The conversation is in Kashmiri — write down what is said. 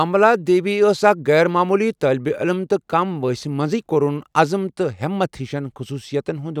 کملا دیوی ٲس اکھ غیر معموٗلی طالبہِ علِم تہٕ کم وانٛسہِ منٛزٕیہ كورٗن عزم تہٕ ہیمتھ ہِشن خصوُصِیاتن ہٗند